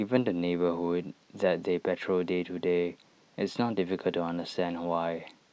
given the neighbourhood that they patrol day to day it's not difficult to understand why